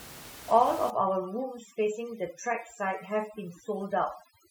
all of our rooms facing the track side have been sold out